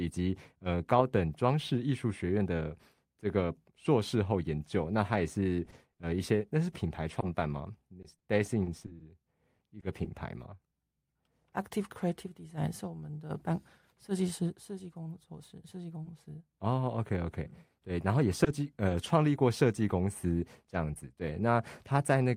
以及呃高等装饰艺术学院的这个硕士后研究。那他也是呃一些，那是品牌创办吗？Destiny 是一个品牌吗？Active Creative Design 是我们的办设计师、设计工作室、设计公司。哦，OK，OK。对，然后也设计，呃，创立过设计公司这样子。对，那他在那